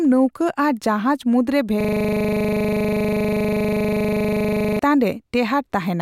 ᱱᱟᱹᱣᱠᱟᱹ ᱟᱨ ᱡᱟᱦᱟᱡᱽ ᱢᱩᱫ ᱨᱮ ᱵᱷᱮᱜᱟᱨ ᱪᱮᱛᱟᱱ ᱨᱮ ᱴᱮᱦᱟᱸᱴ ᱛᱟᱦᱮᱸᱱᱟ